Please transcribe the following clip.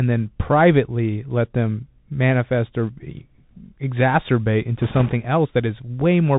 and then privately let them manifest or exacerbate into something else that is way more